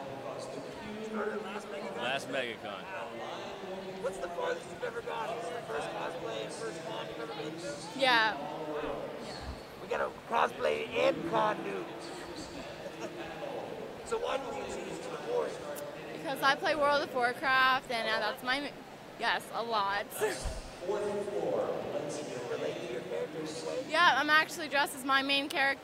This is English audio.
Started last MegaCon. Last MegaCon. What's the farthest you've ever gone? Is the first cosplay and first con you've ever been to? Yeah. yeah. We got a cosplay and con news. so why don't you choose because I play World of Warcraft, and that's my yes, a lot. yeah, I'm actually dressed as my main character.